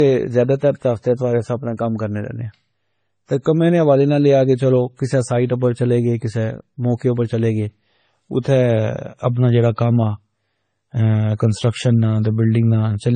ذئدہ تر تہ ہفتے اتوارے اسا آپنا کم کرنے رینے آ تہ کمہ نے حوالے نال اے آ کہ کسہ سائٹ اپر چلے گئے کسہ موقے اپر چلے گئے ۔اتھہ اپناجیڑا کم آ کنسٹرکشن نا تہ بلڈنگ نا چلے